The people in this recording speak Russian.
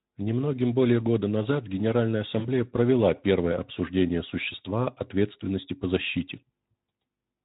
Немногим более года назад Генеральная Ассамблея провела первое обсуждение существа «ответственности по защите».